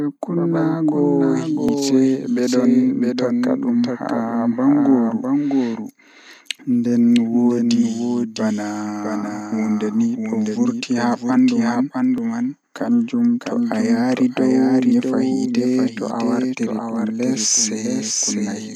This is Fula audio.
Ko laawol rewɓe, light switches rewɓe njiddaade firti rewɓe fiyaangu. Ko rewɓe njiddaade rewɓe ko rewɓe sabu rewɓe tawa rewɓe ngal, rewɓe njiddaade ngal goɗɗo sabu